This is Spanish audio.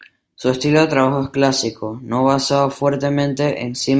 Su estilo de trabajo es clásico, no basado fuertemente encima